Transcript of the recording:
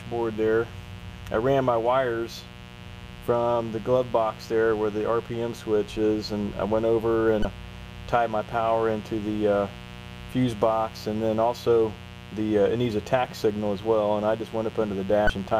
dashboard there. I ran my wires from the glove box there where the RPM switch is and I went over and uh, tied my power into the uh, fuse box and then also the uh, it needs a tach signal as well and I just went up under the dash and tied